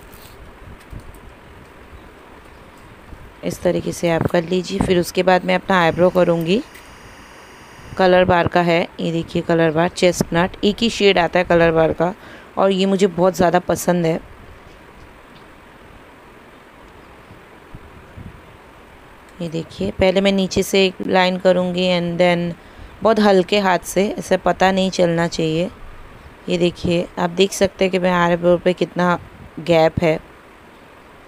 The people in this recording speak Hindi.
इस तरीके से आप कर लीजिए फिर उसके बाद मैं अपना आईब्रो करूँगी कलर बार का है ये देखिए कलर बार चेस्ट नट एक ही शेड आता है कलर बार का और ये मुझे बहुत ज़्यादा पसंद है ये देखिए पहले मैं नीचे से एक लाइन करूँगी एंड देन बहुत हल्के हाथ से ऐसे पता नहीं चलना चाहिए ये देखिए आप देख सकते हैं कि मैं आरे पे कितना गैप है